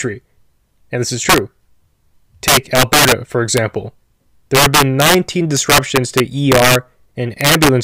And this is true. Take Alberta, for example. There have been 19 disruptions to ER and ambulance